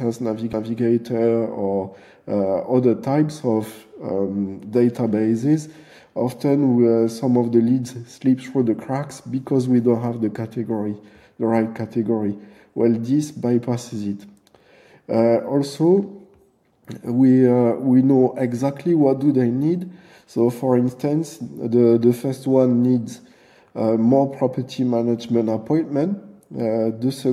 Sales Navigator or uh, other types of um, databases, often we, uh, some of the leads slip through the cracks because we don't have the category, the right category. Well, this bypasses it. Uh, also, we, uh, we know exactly what do they need. So for instance, the, the first one needs uh, more property management appointment. Uh, the